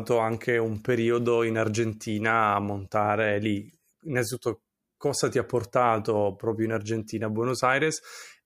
anche un periodo in Argentina a montare lì. Innanzitutto, cosa ti ha portato proprio in Argentina a Buenos Aires